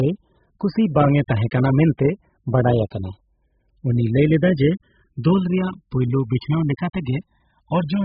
ᱨᱮ ᱠᱩᱥᱤ ᱵᱟᱝ ᱮ ᱛᱟᱦᱮ ᱠᱟᱱᱟ ᱢᱮᱱᱛᱮ ᱵᱟᱰᱟᱭ ᱟᱠᱟᱱᱟ, ᱩᱱᱤᱭ ᱢᱮᱱᱞᱮᱫᱟ ᱡᱮ, ᱫᱚᱞ ᱨᱮᱱᱟᱜ ᱯᱳᱹᱭᱞᱳᱹ ᱵᱤᱪᱷᱱᱟᱹᱣ ᱞᱮᱠᱟᱛᱮ ᱜᱮ ᱚᱨᱡᱚ